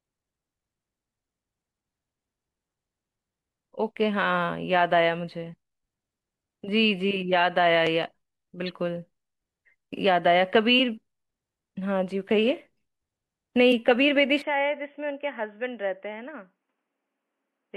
okay हाँ याद आया मुझे जी जी याद आया या बिल्कुल याद आया कबीर हाँ जी कहिए नहीं कबीर बेदी शायद इसमें उनके हस्बैंड रहते हैं ना